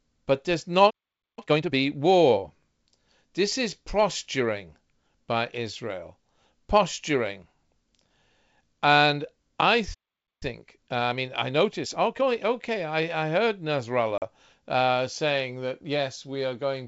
But there's not going to be war. This is posturing by Israel. Posturing. And I think I mean, I noticed. Okay, oh, okay. I, I heard Nasrallah uh, saying that yes, we are going